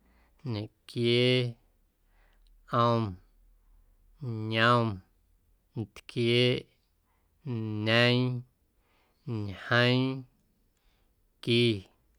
ñequiee, ꞌom, yom, ntquieeꞌ, ñeeⁿ, ñjeeⁿ, qui,